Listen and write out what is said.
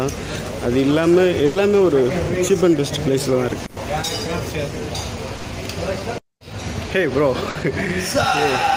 இடம் அது இல்லாமல் எல்லாமே ஒரு சீப் அண்ட் பெஸ்ட் பிளேஸில் தான் இருக்குது ஹே ப்ரோ ஓகே